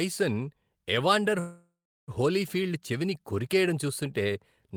Tyson Evander Holyfield చెవిని కొరికెయ్యడం చూస్తూంటే